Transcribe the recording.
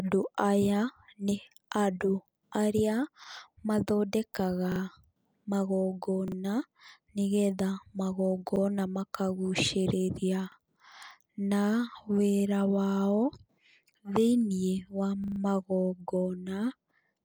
andũ aya, nĩ andũ arĩa, mathondekaga magongona, nĩgetha magongona makagucĩrĩria. Na wĩra wao, thĩiniĩ wa magongona,